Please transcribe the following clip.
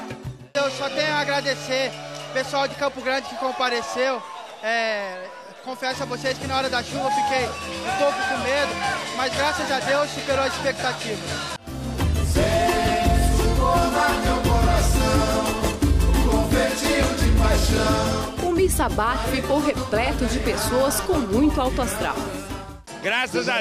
Eu só tenho a agradecer o pessoal de Campo Grande que compareceu. É, confesso a vocês que na hora da chuva fiquei um pouco com medo, mas graças a Deus superou as expectativas. O missabá ficou repleto de pessoas com muito alto astral. Graças a